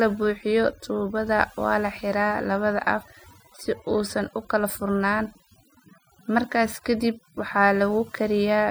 la buuxiyo tuubada waa la xiraa labada af si uusan u kala furnaan. Markaas kadib waxaa lagu kariyaa